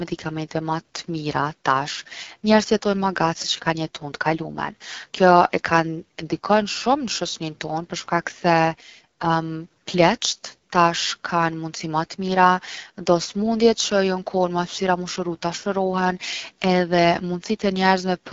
medikamente ma t’mira tash njerzt jetojn’ ma gat’ se që kan jetu n’tkalumen. Kjo e ka- ndikon shumë n’shoqnin’ tonë për shkak se pleqt tash kan mundsi ma t’mira, do smundje qe jon kon ma t’fshtira mu shëru tash shërohen edhe mundsitë e njerzve